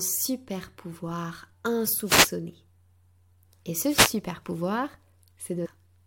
super pouvoir insoupçonné. Et ce super pouvoir, c'est notre